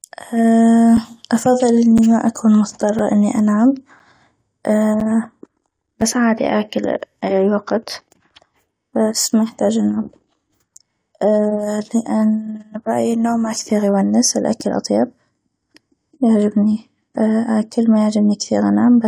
افضل اني ما اكون مضطرة اني انام بس عادي اكل اي وقت بس محتاجة انام لان برايي النوم ما كثيغ يونس الاكل اطيب يعجبني اكل ما يعجبني كثيغ انام بس